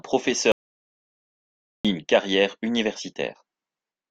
professeur une carrière universitaire.